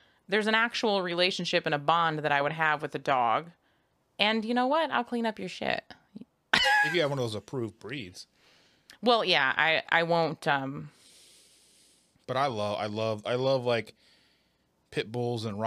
there's an actual relationship and a bond that I would have with a dog. And you know what? I'll clean up your shit if you have one of those approved breeds. Well, yeah, I I won't. um But I love I love I love like pit bulls and